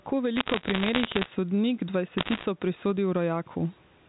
kako veliko primerih je sodnik dvajsetico prisodil rojaku?